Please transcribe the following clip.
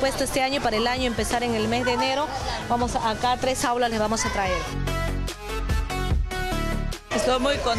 este año para el año empezar en el mes de enero, vamos acá tres aulas les vamos a traer. Estoy muy